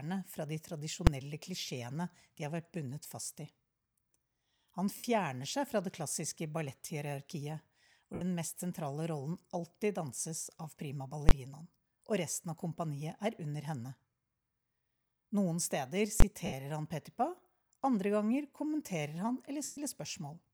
fra de tradisjonelle klisjeene de har vært bundet fast i. Han fjerner seg fra det klassiske balletthierarkiet, hvor den mest sentrale rollen alltid danses av prima ballerinaen, og resten av kompaniet er under henne. Noen steder siterer han Petipa, andre ganger kommenterer han eller stiller spørsmål.